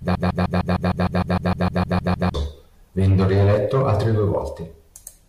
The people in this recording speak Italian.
Congresso, venendo rieletto altre due volte.